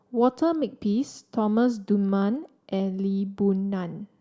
Walter Makepeace Thomas Dunman and Lee Boon Ngan